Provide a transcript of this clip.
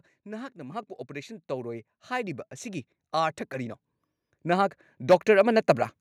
ꯅꯍꯥꯛꯅ ꯃꯍꯥꯛꯄꯨ ꯑꯣꯄꯔꯦꯁꯟ ꯇꯧꯔꯣꯏ ꯍꯥꯏꯔꯤꯕ ꯑꯁꯤꯒꯤ ꯑꯥꯔꯊ ꯑꯔꯤꯅꯣ? ꯅꯍꯥꯛ ꯗꯣꯛꯇꯔ ꯑꯃ ꯅꯠꯇꯕ꯭ꯔꯥ?